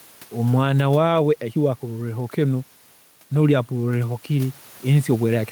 omwaana waawe obu akukuroleerraho kinu, noori akakuroleerraho kiri, ensi obu erahika